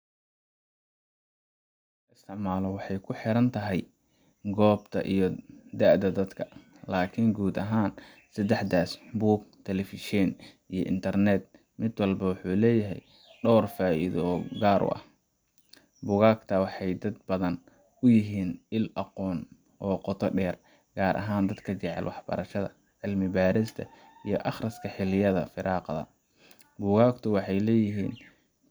Warbaahinta inta badan la isticmaalo waxay ku xiran tahay goobta iyo da’da dadka, laakiin guud ahaan saddexdaas buug, telefishin, iyo internet mid walba wuxuu leeyahay door iyo faa’iido u gaar ah. Buugaagta waxay dad badan u yihiin il aqoon oo qoto dheer, gaar ahaan dadka jecel waxbarashada, cilmi baarista, iyo akhriska xilliyada firaaqada. Buugaagtu waxay leeyihiin